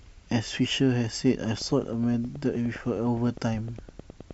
as Fisher had said I've sort of melded with her over time